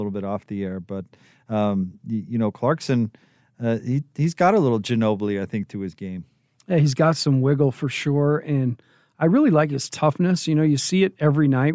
little bit off the air, but um, you, you know Clarkson, uh, he he's got a little Ginobili, I think, to his game. Yeah, he's got some wiggle for sure, and. I really like his toughness. You know, you see it every night